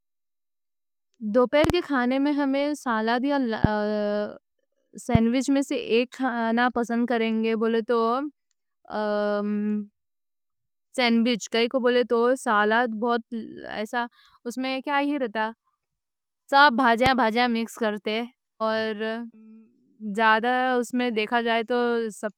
دوپہر کے کھانے میں ہمیں سالاد یا سینڈوچ میں سے ایک کھانا پسند۔ کریں گے بولے تو سینڈوچ کائیں کوں بولے تو۔ سالاد میں سب بھاجیاں بھاجیاں مکس کرتے، دیکھا جائے تو